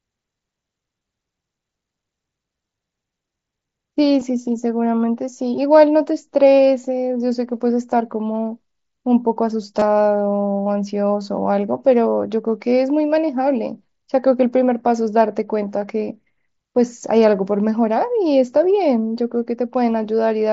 Sí, sí, sí, seguramente sí. Igual no te estreses, yo sé que puedes estar como un poco asustado o ansioso o algo, pero yo creo que es muy manejable. O sea, creo que el primer paso es darte cuenta que pues hay algo por mejorar y está bien. Yo creo que te pueden ayudar y dar